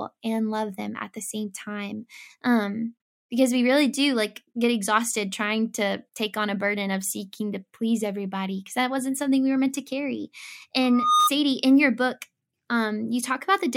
and love them at the same time. Um because we really do like get exhausted trying to take on a burden of seeking to please everybody because that wasn't something we were meant to carry. And Sadie, in your book, um, you talk about the